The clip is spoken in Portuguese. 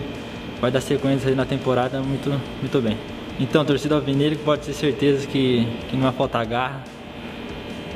vai dar sequência na temporada muito, muito bem. Então, torcida alvineira pode ter certeza que, que não vai faltar garra.